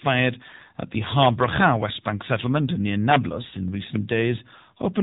fired at the Har Bracha West Bank settlement near Nablus in recent days opened